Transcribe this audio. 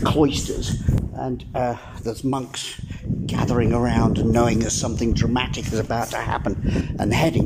cloisters, and uh, there's monks gathering around and knowing that something dramatic is about to happen and